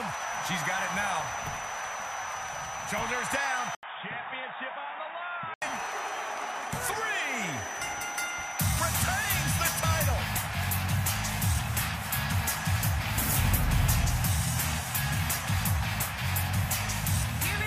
She's got it now. Shoulders down. Championship on the line.